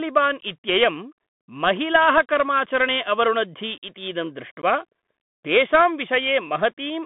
तालिबान् इत्ययं महिलाः कर्माचरणे अवरुणद्धि इतीदं दृष्ट्वा तेषां विषये महतीं